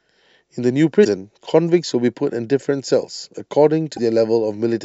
in the new prison convicts will be put in different cells according to their level of